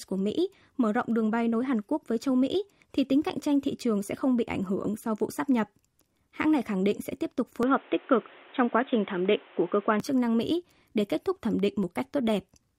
của Mỹ mở rộng đường bay nối Hàn Quốc với châu Mỹ, thì tính cạnh tranh thị trường sẽ không bị ảnh hưởng sau vụ sáp nhập. Hãng này khẳng định sẽ tiếp tục phối hợp tích cực trong quá trình thẩm định của cơ quan chức năng Mỹ để kết thúc thẩm định một cách tốt đẹp.